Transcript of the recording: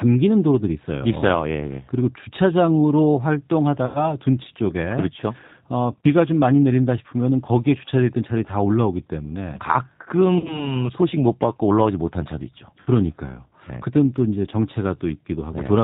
잠기는 도로들이 있어요. 있어요. 예, 예. 그리고 주차장으로 활동하다가 둔치 쪽에 그렇죠. 어, 비가 좀 많이 내린다 싶으면은 거기에 주차돼 있던 차들이 다 올라오기 때문에 가끔 소식 못 받고 올라오지 못한 차도 있죠. 그러니까요. 네. 그때는 또 이제 정체가 또 있기도 하고 네. 돌아갈